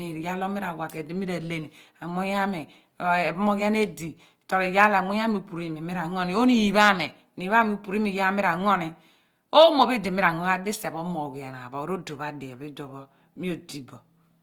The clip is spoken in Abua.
torobo iyaar lo mi ra wa ku edi nu ahle ni ammuny ami ephomoghan edi torobo iyaar di amumy am umu imi mi rango ni oonim pho am mem lo upuru imi iyaar m rango ni oomu pho idi mi rꞌanyo ghan diseph omoogh awe pho enaan pho rodon pho adien idhon pho m odi bo